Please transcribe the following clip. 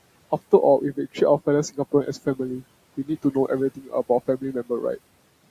after all if we treat our fellow Singaporean as family we need to know everything about our family member right